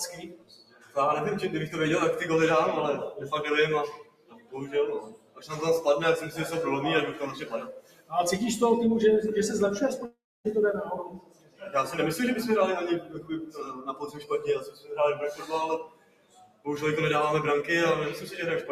To já nevím, či, kdybych to věděl, tak ty goly dám, ale de fakt nevím a, a bohužel, no. Až nám tam spadne, tak si myslím, že se prolomí, tak už tam začne padat. A cítíš z toho týmu, že, že se zlepšuje aspoň že to jde nahoru? Já si nemyslím, že bychom hráli ani ně, na, na podzim špatně, já si myslím, že hráli dobrý fotbal, ale bohužel jako nedáváme branky a nemyslím si, že hrajeme